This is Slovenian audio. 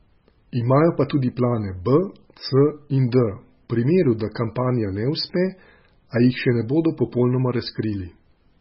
Imajo pa tudi plane B, C in D, v primeru, da kampanja ne uspe, a jih še ne bodo popolnoma razkrili.